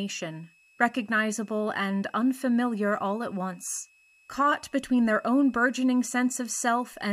recognizable and unfamiliar all at once, caught between their own burgeoning sense of self and